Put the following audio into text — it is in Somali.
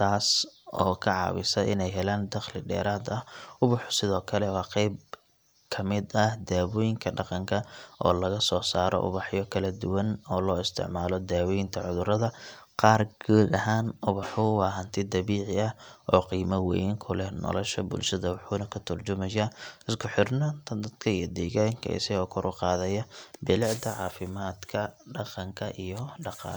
taas oo ka caawisa inaay helaan daqli deerad ah, ubaxa sido kale waa qeyb kamid ah daweenka daqanka oo laga soo saaro ubaxyo kala duban oo loo isticmaalo daweenka cudurada, guud ahaan wuxuu ahaa hanti dabiici ah oo qiima weyn kuleh nolosha bulshada wuxuuna ka turjumaya dadka iyo deeganka asago kor uqaadaya cafimaadka, daqanka iyo daqaalaha